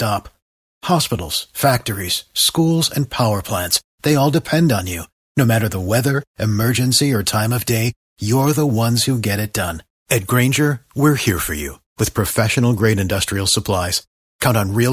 stop. Hospitals, factories, schools, and power plants, they all depend on you. No matter the weather, emergency, or time of day, you're the ones who get it done. At Grainger, we're here for you with professional grade industrial supplies. Count on real